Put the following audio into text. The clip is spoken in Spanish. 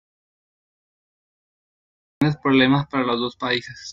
acercamiento grandes problemas para los dos países.